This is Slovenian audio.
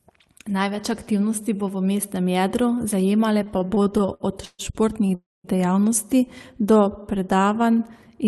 Največ aktivnosti bo v mestnem jedru, zajemale pa bodo od športnih dejavnosti do predavanj